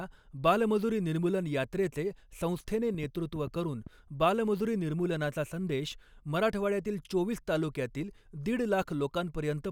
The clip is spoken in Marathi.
बालमजूरी निर्मूलन यात्रेचे संस्थेने नेतॄत्व करून बालमजूरी निर्मूलनाचा संदेश मराठवाड्यातील चोवीस तालुक्यांतील दिड लाख लोकांपर्यंत